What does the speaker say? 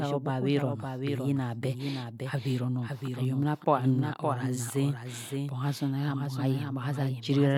bishi ogbe kho daha te uwero-honong bhe yina beh ayanong oyominah kwo anah or azain bong azonehan bong ayin bong ahi